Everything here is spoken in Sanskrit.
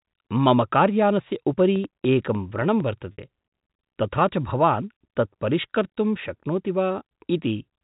मम कार्यानस्य उपरि एकं व्रणं वर्तते, तथा च भवान् तत् परिष्कर्तुं शक्नोति वा इति